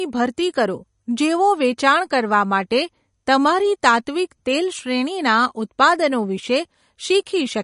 ભરતી કરો જેઓ વેચાણ કરવા માટે તમારી તાત્ત્વિક તેલ શ્રેણીના ઉત્પાદનો વિશે શીખી